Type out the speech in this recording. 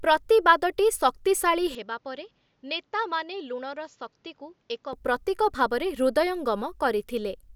ପ୍ରତିବାଦଟି ଶକ୍ତିଶାଳୀ ହେବା ପରେ ନେତାମାନେ ଲୁଣର ଶକ୍ତିକୁ ଏକ ପ୍ରତୀକ ଭାବରେ ହୃଦୟଙ୍ଗମ କରିଥିଲେ